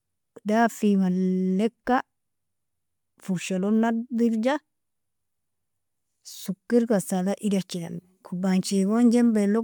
daffi malleka, furshalog nadifja, sukkir ghassalal idachinamie, kubianchigon jenbealogo